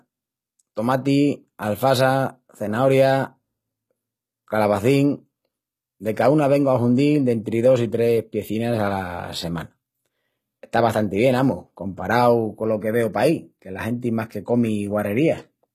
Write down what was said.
tomati, alfasa, cenoria, calabacín, de caúna vengu a hundíl dentri dos i tres piecinas ala semana. Está bastanti bien, amus, comparau colo que veu paí, que la genti más que comi guarrerías.